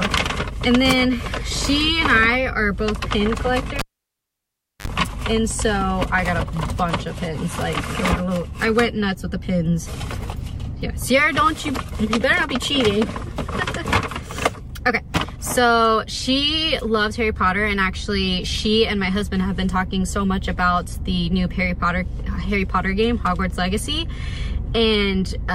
And then she and I are both pin collectors and so I got a bunch of pins like little, I went nuts with the pins. Yeah Sierra don't you you better not be cheating. So she loves Harry Potter and actually she and my husband have been talking so much about the new Harry Potter Harry Potter game, Hogwarts Legacy. And